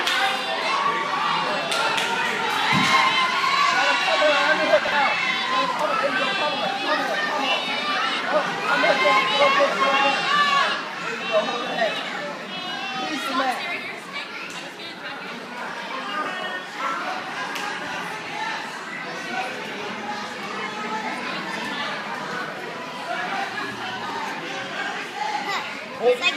Hold like